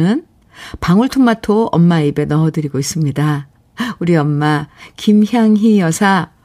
저는 방울토마토 엄마 입에 넣어드리고 있습니다. 우리 엄마 김향희 여사